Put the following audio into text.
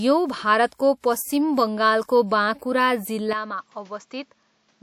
यो भारतको पश्चिम बङ्गालको बाँकुरा जिल्लामा अवस्थित